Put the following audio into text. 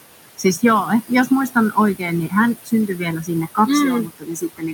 Siis joo, eh, jos muistan oikein, niin hän syntyi vielä sinne kaksi mm. mutta me sitten niin kuin aika